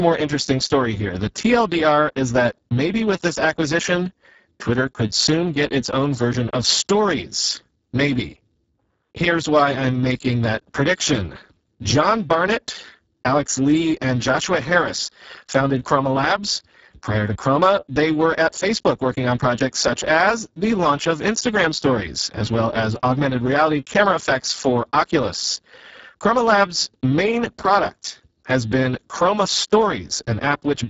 more interesting story here. The TLDR is that maybe with this acquisition, Twitter could soon get its own version of stories. Maybe. Here's why I'm making that prediction John Barnett, Alex Lee, and Joshua Harris founded Chroma Labs Prior to Chroma, they were at Facebook working on projects such as the launch of Instagram Stories, as well as augmented reality camera effects for Oculus. Chroma Lab's main product has been Chroma Stories, an app which